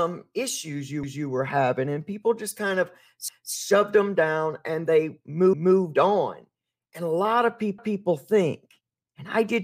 some issues you were having and people just kind of shoved them down and they moved on. And a lot of people think, and I did